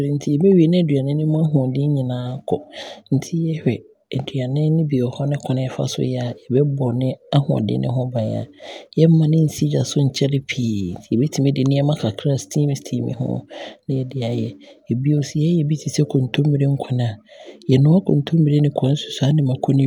no nti, ɛbi wɔ hɔ a yɛbɛwie no na ɛmu ahoɔden no nyinaa kɔ. Nti yɛ hwɛ nnuane no bi wɔ hɔ, ɛne kwane a yɛfa so yɛ a, yɛbɛbɔ N'ahoɔden ho bane a, yɛnna no nsi gya so nkyɛre pii nti yɛbɛtumi de nneɛma kakra a steam steam ho na yɛde aayɛ. Bio nso yɛɛyɛ aduane bi te sɛ kontomire nkwane a yɛnoa kontomire n kwawu nsusuaa ne mako no